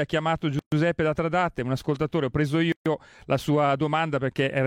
chiamato Giuseppe da Tradate, un ascoltatore, ho preso io la sua domanda perché